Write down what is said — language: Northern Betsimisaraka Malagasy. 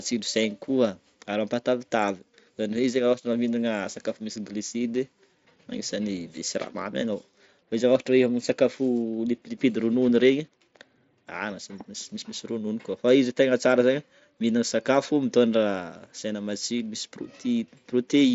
mampasilo saigna koa, ary ampatavitavy, zany hoe zany izy ko ano mihinana sakafo misy glucide agnisany bé siramamy agnao, izy ra ôhatra hoe omana sakafo lipilipida ronono regny a masay misy ronono koa fa tegna tsara zegny mihinana sakafo mitondra segna matsilo misy protid-proteine